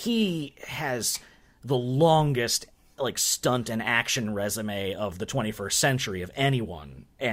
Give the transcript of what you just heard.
he has the longest like stunt and action resume of the 21st century of anyone.